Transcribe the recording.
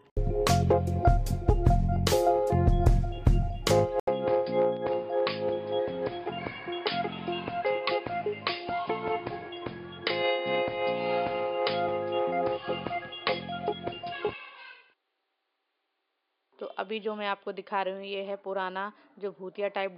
है अभी जो मैं आपको दिखा रही हूँ ये है पुराना जो भूतिया टाइप